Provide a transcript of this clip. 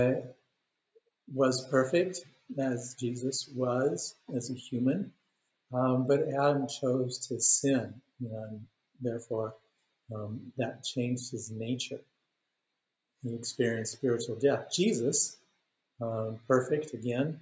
was perfect as Jesus was as a human. Um, but Adam chose to sin, and therefore um, that changed his nature. He experienced spiritual death. Jesus, um, perfect again,